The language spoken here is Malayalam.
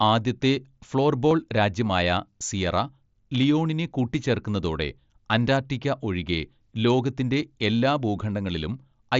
ആദ്യത്തെ ഫ്ലോർബോൾ രാജ്യമായ സിയറ ലിയോണിനെ കൂട്ടിച്ചേർക്കുന്നതോടെ അന്റാർട്ടിക്ക ഒഴികെ ലോകത്തിന്റെ എല്ലാ ഭൂഖണ്ഡങ്ങളിലും